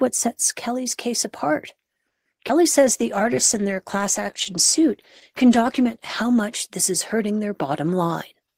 what sets Kelly's case apart. Kelly says the artists in their class action suit can document how much this is hurting their bottom line.